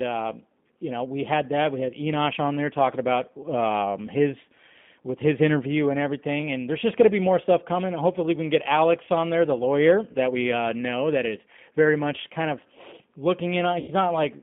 uh, you know we had that we had Enosh on there talking about um, his with his interview and everything. And there's just going to be more stuff coming. Hopefully, we can get Alex on there, the lawyer that we uh, know that is very much kind of looking in on. He's not like,